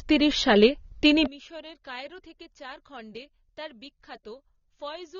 আটতিরিশ সালে তিনি মিশরের কায়রো থেকে চার খন্ডে তার বিখ্যাত ফয়জুল